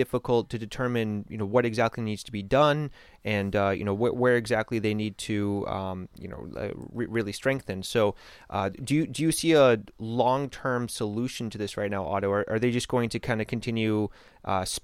difficult to determine, you know, what exactly needs to be done and, uh, you know, wh- where exactly they need to, um, you know, uh, re- really strengthen. So, uh, do you do you see a long term solution to this right now, Otto? Or are they just going to kind of continue uh,